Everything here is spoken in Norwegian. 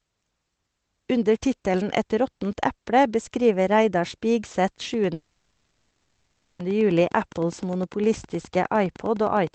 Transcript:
Under tittelen "Et råttent eple" beskriver Reidar Spigseth 7. juli Apples monopolistiske iPod- og iTunes-politikk.